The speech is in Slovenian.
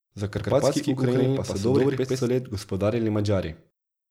Zakarpatski Ukrajini pa so dobrih petsto let gospodarili Madžari.